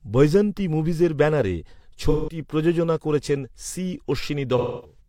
বৈজয়ন্তী মুভিজের ব্যানারে, প্রযোজনা করেছেন সি অশ্বিনী